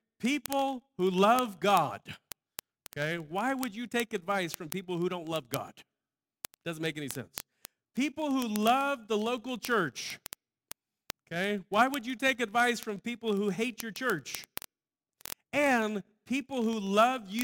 People who love God. Okay, why would you take advice from people who don't love God? Doesn't make any sense. People who love the local church. Okay, why would you take advice from people who hate your church? And people who love